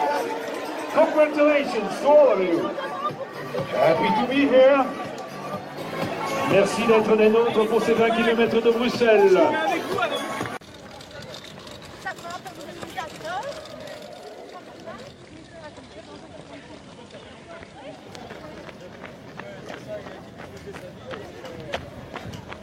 Congratulations to all of you. Happy to be here. Merci d'être des nôtres pour ces 20 km de Bruxelles. Estamos em Jacão.